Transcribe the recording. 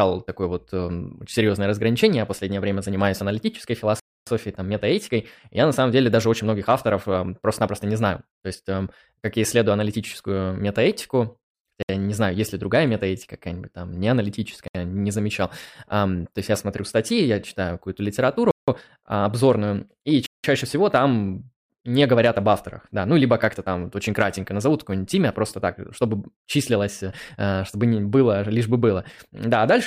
такое вот э, серьезное разграничение. Я последнее время занимаюсь аналитической философией, там, метаэтикой. Я на самом деле даже очень многих авторов э, просто-напросто не знаю. То есть, э, как я исследую аналитическую метаэтику, я не знаю, есть ли другая метаэтика какая-нибудь там, не аналитическая, не замечал. Um, то есть я смотрю статьи, я читаю какую-то литературу а, обзорную, и чаще всего там не говорят об авторах, да, ну, либо как-то там вот очень кратенько назовут какое-нибудь имя, просто так, чтобы числилось, э, чтобы не было, лишь бы было. Да, а дальше